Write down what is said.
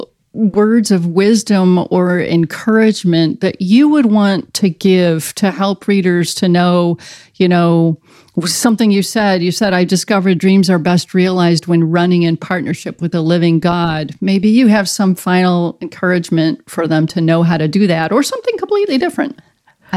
words of wisdom or encouragement that you would want to give to help readers to know, you know, something you said. You said, I discovered dreams are best realized when running in partnership with a living God. Maybe you have some final encouragement for them to know how to do that or something completely different. I